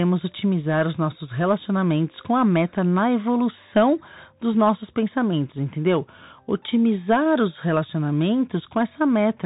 otimizar os nossos relacionamentos com a meta na evolução dos nossos pensamentos, entendeu? Otimizar os relacionamentos com essa meta,